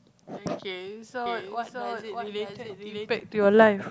okay so what does it related impact to your life